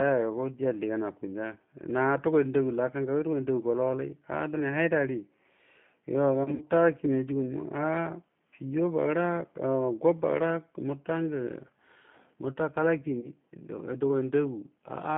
a yu go die alli gan akualja na dunay nag u laka ngagwai dugwainagu solawa lay, an denan handari yoh ga mota kine ajugumu, piggoo gera, aub bag era mota ngwo mota kala kimi duguay nag u ah